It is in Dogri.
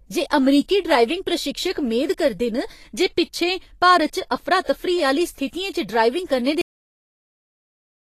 जे अमरीकी ड्राइविंग प्रशिक्षक मेद करदे न जे पिच्छें भारत च अफरा तफरी आह्‌ली स्थितियें च ड्राइविंग करने रात